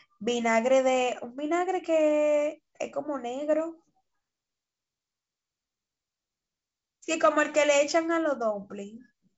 vinagre de, un vinagre que es como negro. Sí, como el que le echan a los dumplings.